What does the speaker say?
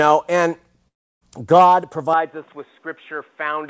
know, and God provides us with scripture founded